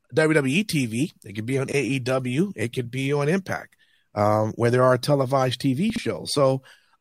WWE TV, it could be on AEW, it could be on Impact, um, where there are televised TV shows. So